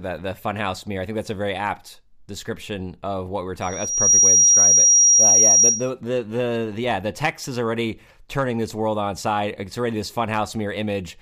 that. The funhouse mirror. I think that's a very apt description of what we we're talking. about. That's a perfect way to describe it. Uh, yeah, the, the, the the the yeah, the text is already turning this world on side. It's already this funhouse mirror image.